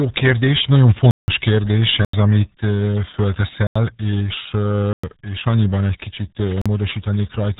jó kérdés, nagyon fontos kérdés ez, amit fölteszel, és, és annyiban egy kicsit módosítanék rajta,